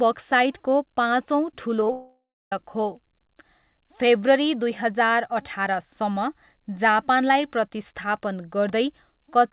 बक्साइटको पाँचौँ ठुलो उत्पादक हो, फेब्रुअरी दुई हजार अठारसम्म जापानलाई प्रतिस्थापन गर्दै